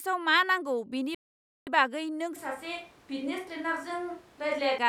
मा नांगौ बेनि बागै नों सासे फिटनेस ट्रेनारजों रायज्लायागारानों